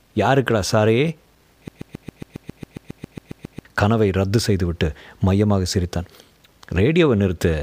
யாருக்கடா சாரியே கனவை ரத்து செய்துவிட்டு மையமாக சிரித்தான் ரேடியோவை நிறுத்து